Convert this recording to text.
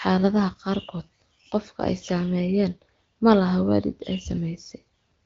xaaladaha qaarkood, qofka ay saameeyeen ma laha waalid ay saamaysay.